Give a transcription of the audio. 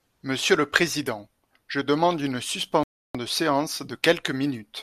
Monsieur le président, je demande une suspension de séance de quelques minutes.